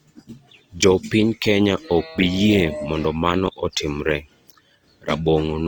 Jo piny Kenya ok bi yie mondo mano otimre," Rabong'o